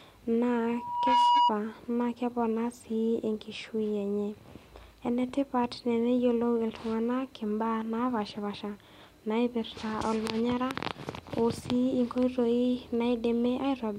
naa keshipa naa kepona sii enkishui enye. Enetipat teneyiolou iltung'ana imbaa napaashipaasha naipirta olmanyara osii inkoitoi naidimi aitobir